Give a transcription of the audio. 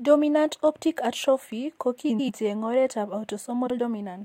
Dominant optic atrophy ko kiinti eng' oretap autosomal dominant.